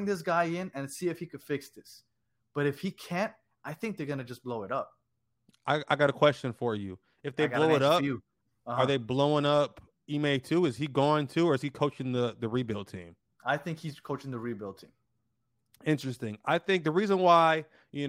this guy in and see if he could fix this. But if he can't, I think they're gonna just blow it up. I, I got a question for you. If they blow it up, uh-huh. are they blowing up Ime too? Is he going too, or is he coaching the the rebuild team? I think he's coaching the rebuild team. Interesting. I think the reason why you